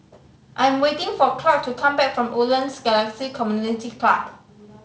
I am waiting for Clarke to come back from Woodlands Galaxy Community Club